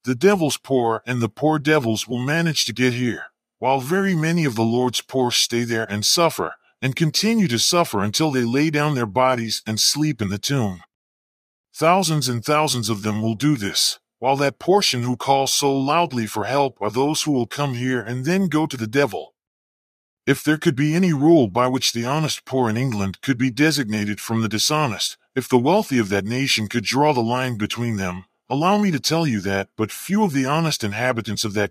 The devil's poor and the poor devils will manage to get here, while very many of the Lord's poor stay there and suffer, and continue to suffer until they lay down their bodies and sleep in the tomb. Thousands and thousands of them will do this, while that portion who call so loudly for help are those who will come here and then go to the devil. If there could be any rule by which the honest poor in England could be designated from the dishonest, if the wealthy of that nation could draw the line between them, Allow me to tell you that, but few of the honest inhabitants of that